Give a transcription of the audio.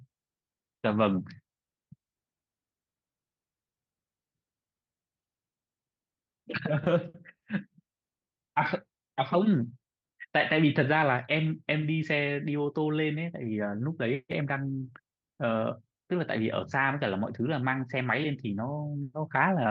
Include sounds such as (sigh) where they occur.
dạ vâng (laughs) à, à không tại tại vì thật ra là em em đi xe đi ô tô lên ấy tại vì à, lúc đấy em đang ờ, tức là tại vì ở xa với cả là mọi thứ là mang xe máy lên thì nó nó khá là